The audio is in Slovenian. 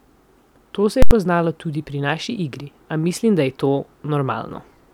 To se poznalo tudi pri naši igri, a mislim, da je to normalno.